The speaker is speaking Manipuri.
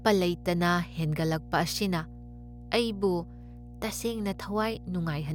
ꯂꯩꯇꯅ ꯍꯦꯟꯒꯠꯂꯛꯄ ꯑꯁꯤꯅ ꯑꯩꯕꯨ ꯇꯁꯦꯡꯅ ꯊꯋꯥꯏ ꯅꯨꯡꯉꯥꯏ